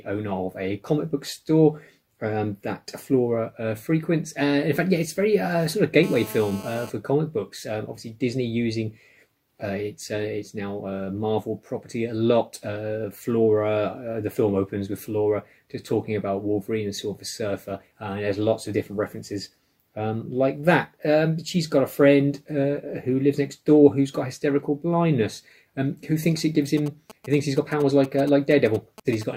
owner of a comic book store um, that Flora uh, frequents. in fact, yeah, it's very uh, sort of gateway film uh, for comic books. Um, obviously, Disney using it's it's now Marvel property a lot. Flora, the film opens with Flora just talking about Wolverine and Silver Surfer, and there's lots of different references um, like that. Um, she's got a friend uh, who lives next door who's got hysterical blindness, um, who thinks it gives him, He thinks he's got powers like uh, like Daredevil, that he's got